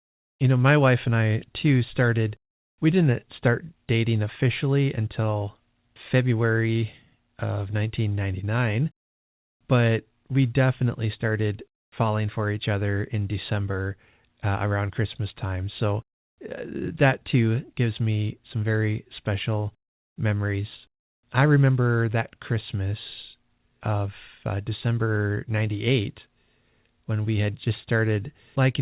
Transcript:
You know, my wife and I too started we didn't start dating officially until February of 1999, but we definitely started falling for each other in December uh, around Christmas time. So uh, that too gives me some very special memories. I remember that Christmas of uh, December 98 when we had just started liking